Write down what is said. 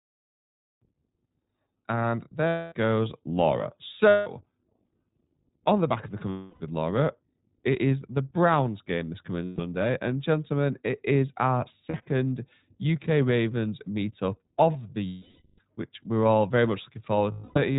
And there goes Laura. So, on the back of the conversation with Laura, it is the Browns game this coming Sunday. And, gentlemen, it is our second UK Ravens meetup of the which we're all very much looking forward